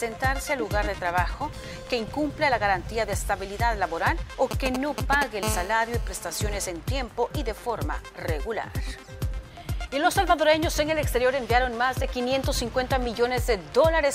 presentarse al lugar de trabajo, que incumpla la garantía de estabilidad laboral o que no pague el salario y prestaciones en tiempo y de forma regular. Y los salvadoreños en el exterior enviaron más de 550 millones de dólares